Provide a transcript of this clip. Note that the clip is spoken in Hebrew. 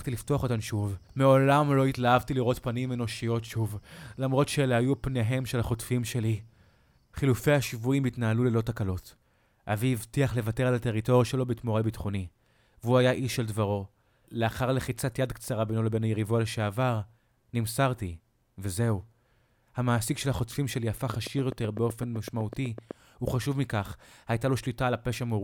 לפתוח אותן שוב. מעולם לא התלהבתי לראות פנים אנושיות שוב, למרות שאלה היו פניהם של החוטפים שלי. חילופי השבויים התנהלו ללא תקלות. אבי הבטיח לוותר על הטריטוריה שלו בתמורה ביטחוני, והוא היה איש של דברו. לאחר לחיצת יד קצרה בינו לבין יריבו לשעבר, נמסרתי, וזהו. המעסיק של החוטפים שלי הפך עשיר יותר באופן משמעותי, וחשוב מכך, הייתה לו שליטה על הפשע